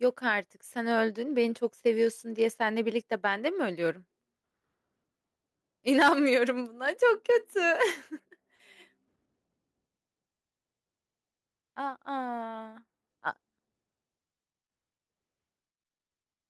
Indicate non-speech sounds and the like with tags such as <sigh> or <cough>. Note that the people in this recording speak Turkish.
Yok artık. Sen öldün. Beni çok seviyorsun diye seninle birlikte ben de mi ölüyorum? İnanmıyorum buna. Çok kötü. <laughs> Aa.